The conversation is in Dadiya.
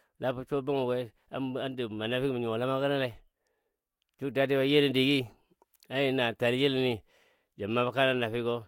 la bə suwa bənyo we a an dɔ ma nafi gɔ mən nyuwa ləma gənɔ le ju diyaba ye nən digi a jəna tali yiləmi ja mabka nə nafi gɔ